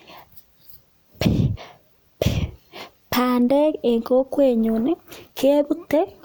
Bandek en kokwenyun ii, kebute